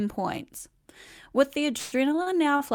points. With the adrenaline now